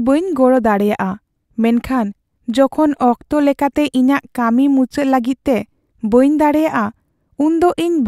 ᱵᱟᱹᱧ ᱜᱚᱲᱚ ᱫᱟᱲᱮᱭᱟᱜᱼᱟ ᱢᱮᱱᱠᱷᱟᱱ ᱡᱚᱠᱷᱚᱱ ᱚᱠᱛᱚ ᱞᱮᱠᱟᱛᱮ ᱤᱧᱟᱹᱜ ᱠᱟᱹᱢᱤ ᱢᱩᱪᱟᱹᱫ ᱞᱟᱹᱜᱤᱫ ᱛᱮ ᱵᱟᱹᱧ ᱫᱟᱲᱮᱹᱭᱟᱜᱼᱟ, ᱩᱱ ᱫᱚ ᱤᱧ